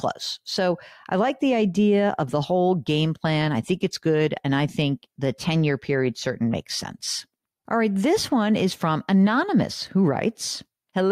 close so i like the idea of the whole game plan i think it's good and i think the 10 year period certain makes sense all right this one is from anonymous who writes hello